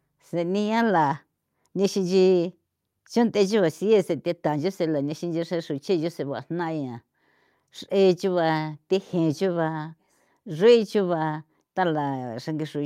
Senia la nixi nchi chund'e chu nchise ntheta chuse la nexi nchexraxrui nchi chuse guajnaia x'e chugua thi ji chugua nchri chugua thala xranthe xrui